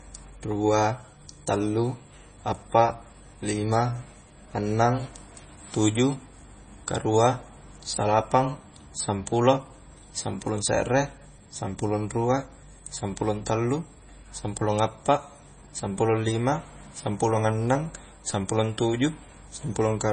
rua, tallu, appa, lima, annang, tuju, karua, salapang, sampulo, sampulong se're, sampulong rua, sampulong tallu, sampulong appa, sampulong lima, sampulong annang, sampulong tuju sampulong